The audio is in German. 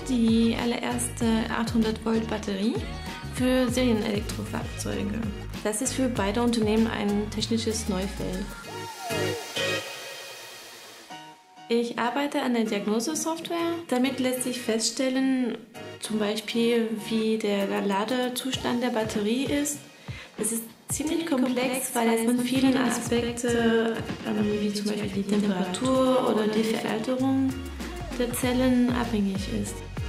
die allererste 800 Volt Batterie für Serienelektrofahrzeuge. Das ist für beide Unternehmen ein technisches Neufeld. Ich arbeite an der Diagnosesoftware. Damit lässt sich feststellen, zum Beispiel, wie der Ladezustand der Batterie ist. Es ist ziemlich komplex, weil es von vielen Aspekten, ähm, wie zum Beispiel die Temperatur oder die Veralterung der Zellen, abhängig ist.